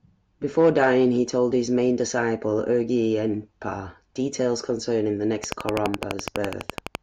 Before dying, he told his main disciple, Urgyenpa, details concerning the next Karmapa's birth.